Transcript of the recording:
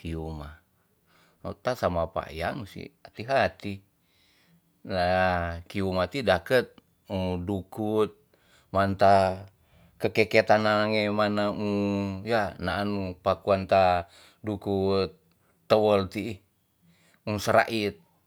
uma e ta sama pakyang si hati hati na kiuma ti daket um dukut manta kekek ketan ngane mana u ya naan mu pakuan ta dukut tewel ti'i um sera it